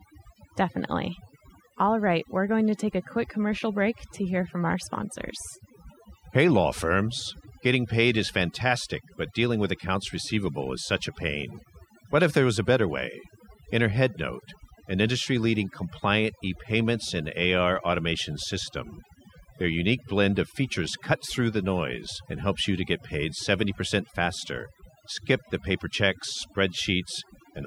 Definitely. All right, we're going to take a quick commercial break to hear from our sponsors. Hey, law firms. Getting paid is fantastic, but dealing with accounts receivable is such a pain. What if there was a better way? Enter HeadNote, an industry leading compliant e payments and AR automation system. Their unique blend of features cuts through the noise and helps you to get paid 70% faster. Skip the paper checks, spreadsheets, and